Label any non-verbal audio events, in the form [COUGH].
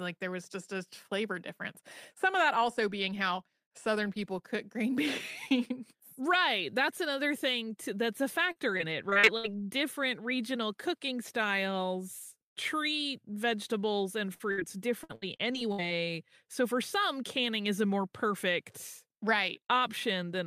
like there was just a flavor difference. Some of that also being how Southern people cook green [LAUGHS] beans. Right. That's another thing to, that's a factor in it, right? Like different regional cooking styles treat vegetables and fruits differently anyway. So for some, canning is a more perfect right option than